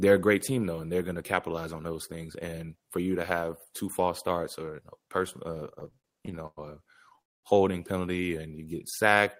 they're a great team though, and they're going to capitalize on those things. And for you to have two false starts or you know, person, uh, you know, a holding penalty, and you get sacked,